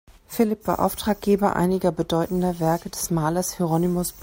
Philipp war Auftraggeber einiger bedeutender Werke des Malers Hieronymus